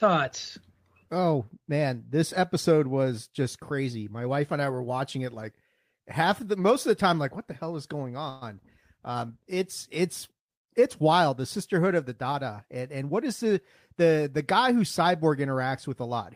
thoughts? Oh man, this episode was just crazy. My wife and I were watching it like half of the most of the time, like what the hell is going on? Um, it's it's it's wild. The Sisterhood of the Dada, and and what is the the the guy who Cyborg interacts with a lot,